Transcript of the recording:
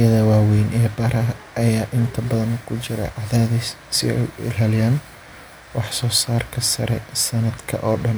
waaweyn ee beeraha ayaa inta badan ku jira cadaadis si ay u ilaaliyaan wax soo saarka sare sanadka oo dhan.